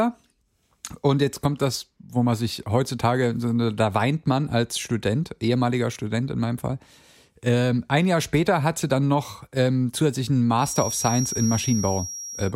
Und jetzt kommt das, wo man sich heutzutage, da weint man als Student, ehemaliger Student in meinem Fall. Ähm, ein Jahr später hat sie dann noch ähm, zusätzlich einen Master of Science in Maschinenbau äh,